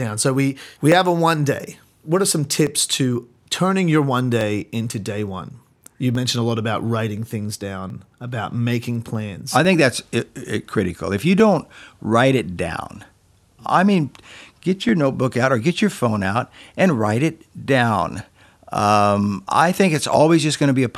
down. So we, we have a one day, what are some tips to turning your one day into day one? You mentioned a lot about writing things down, about making plans. I think that's it, it critical. If you don't write it down, I mean, get your notebook out or get your phone out and write it down. Um, I think it's always just going to be a